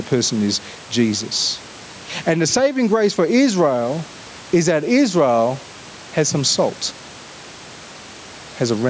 person is Jesus. And the saving grace for Israel is that Israel has some salt, has a